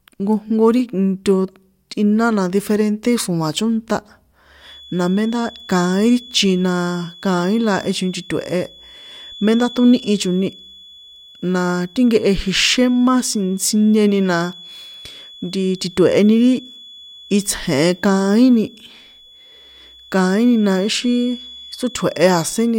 nkojnko ri into tꞌiná na diferente xro̱a̱n chónṭä, namé ndá kaín ri chin na kaín la jehe choni tituehé, mé ndá ṭóníhi choni, na ti nkehe jimá xé sinieni na, ntiii tjitue̱heni ri itsje̱n e kaíni, kaíni na íxin tsótjue̱he a̱séni